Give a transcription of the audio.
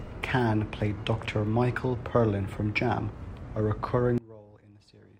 Cann played Doctor Michael Perlin from "Jam", a recurring role in the series.